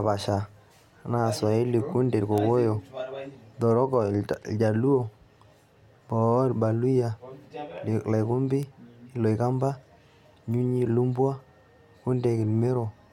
napasha naa swahili; kunde, irkokoyo; Thoroko, iljaluo; Boo, irbaluyia; Likhumbi, iloikamba; Nyunyi, ilumbwa; Kundeek, Imero;